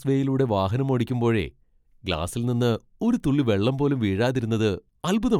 വേയിലൂടെ വാഹനമോടിക്കുമ്പോഴേ ഗ്ലാസിൽ നിന്ന് ഒരു തുള്ളി വെള്ളം പോലും വീഴാതിരുന്നത് അത്ഭുതമല്ലേ!